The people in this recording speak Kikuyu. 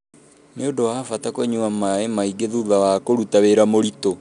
Nĩ ũndũ wa bata kũnyua maĩ maingĩ thutha wa kũruta wĩra mũritũ.